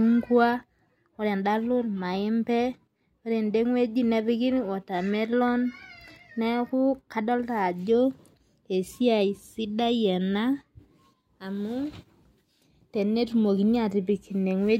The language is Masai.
ilmashungua, ore eda aalo irmaembe, ore ena ede ng'ueji naa kepiki watermelon neeku kadolta ajo esiai sidai ena tenetumokini aatipik ine ng'ueji